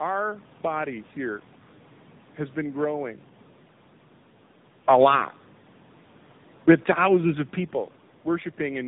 our body here has been growing a lot. We have thousands of people worshiping in